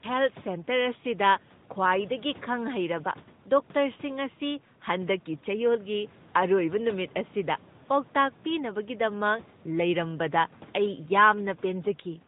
Health centre ꯑꯁꯤꯗ ꯈ꯭ꯋꯥꯏꯗꯒꯤ ꯈꯪ ꯍꯩꯔꯕ ꯗꯣꯛꯇꯔꯁꯤꯡ ꯑꯁꯤ ꯍꯟꯗꯛꯀꯤ ꯆꯌꯣꯜꯒꯤ ꯑꯔꯣꯏꯕ ꯅꯨꯃꯤꯠ ꯑꯁꯤꯗ ꯄꯥꯎꯇꯥꯛ ꯄꯤꯅꯕꯒꯤꯗꯃꯛ ꯂꯩꯔꯝꯕꯗ ꯑꯩ ꯌꯥꯝꯅ ꯄꯦꯟꯖꯈꯤ ꯫